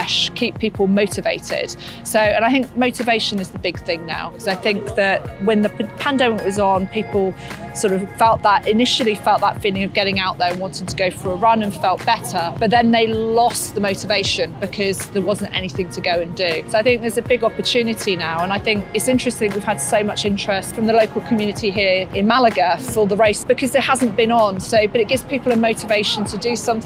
fresh, keep people motivated. So and I think motivation is the big thing now because I think that when the pandemic was on, people sort of felt that initially felt that feeling of getting out there and wanting to go for a run and felt better. But then they lost the motivation because there wasn't anything to go and do. So I think there's a big opportunity now. And I think it's interesting we've had so much interest from the local community here in Malaga for the race because it hasn't been on. So, but it gives people a motivation to do something,